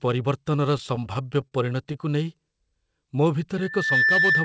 ପରିବର୍ତ୍ତନର ସମ୍ଭାବ୍ୟ ପରିଣତିକୁ ନେଇ ମୋ ଭିତରେ ଏକ ଶଙ୍କାବୋଧ